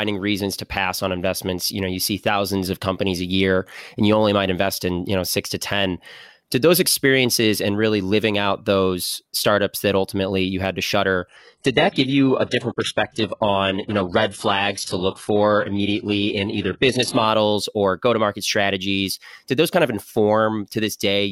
reasons to pass on investments. You know, you see thousands of companies a year and you only might invest in, you know, six to 10. Did those experiences and really living out those startups that ultimately you had to shutter, did that give you a different perspective on, you know, red flags to look for immediately in either business models or go to market strategies? Did those kind of inform to this day